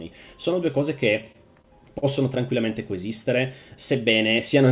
Sono due cose che possono tranquillamente coesistere, sebbene siano